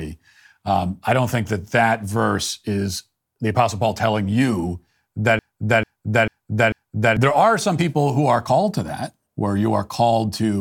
Um, I don't think that that verse is the Apostle Paul telling you that There are some people who are called to that, where you are called to